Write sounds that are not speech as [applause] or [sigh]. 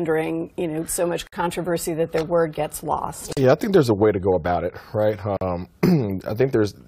engendering, you know, so much controversy that their word gets lost. Yeah, I think there's a way to go about it, right? Um, [clears throat] I think there's